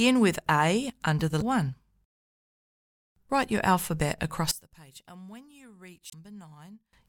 with A under the 1 write your alphabet across the page. And when you reach number nine,